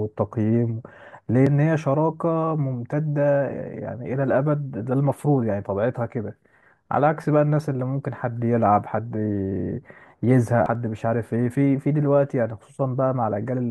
والتقييم ليه لان هي شراكة ممتدة يعني الى الابد ده المفروض يعني طبيعتها كده على عكس بقى الناس اللي ممكن حد يلعب حد يزهق حد مش عارف ايه في في دلوقتي يعني خصوصا بقى مع الاجيال اللي